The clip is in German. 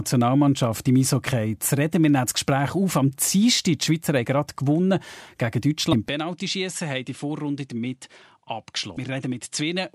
Nationalmannschaft im Eishockey zu reden. Wir nehmen das Gespräch auf am Dienstag. Die Schweizer haben gerade gewonnen gegen Deutschland. Im Penaltyschiessen haben die Vorrunde damit abgeschlossen. wir reden mit zwei, die